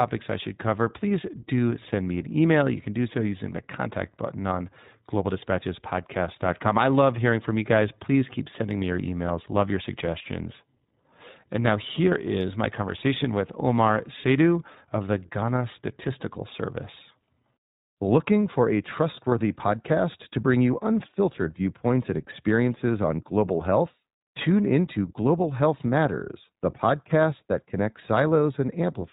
topics I should cover, please do send me an email. You can do so using the contact button on globaldispatchespodcast.com. I love hearing from you guys. Please keep sending me your emails. Love your suggestions. And now here is my conversation with Omar Seidu of the Ghana Statistical Service. Looking for a trustworthy podcast to bring you unfiltered viewpoints and experiences on global health? Tune into Global Health Matters, the podcast that connects silos and amplifies